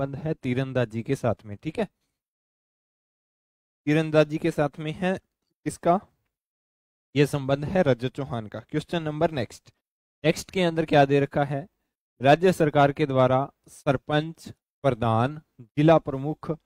संबंध है तीरंदाजी के साथ में ठीक है तीरंदाजी के साथ में है किसका यह संबंध है रजत चौहान का क्वेश्चन नंबर नेक्स्ट नेक्स्ट के अंदर क्या दे रखा है राज्य सरकार के द्वारा सरपंच प्रधान जिला प्रमुख